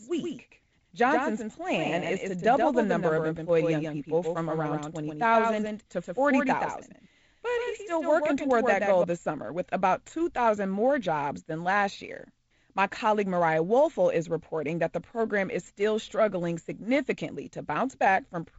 week. Johnson's plan is to double the number of employed young people from around 20,000 to 40,000. But he's still working toward that goal this summer with about 2,000 more jobs than last year. My colleague Mariah Woelfel is reporting that the program is still struggling significantly to bounce back from pre